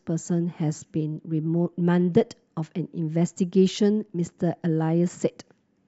person has been of an investigation Mister Elias said